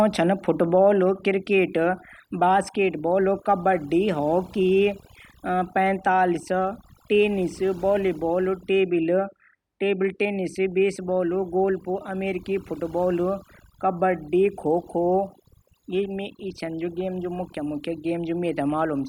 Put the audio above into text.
ढोल दमाऊ, मसुक, गिटार, सितार, बांसुरी,